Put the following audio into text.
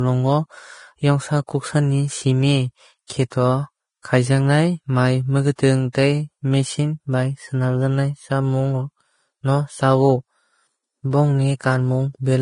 bolongo yongsa kuksa ni simi kheto o kaijaknai mai mwkhuitwng tei machine bai swlamjak chamung no cha o. Bongni kanmung